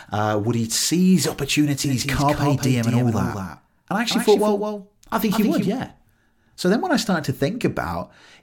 Uh, would he seize opportunities, carpe diem, and all that? And I actually thought, well, I think he would, yeah. So then when I started to think about